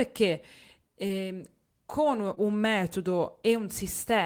è che eh, con un metodo e un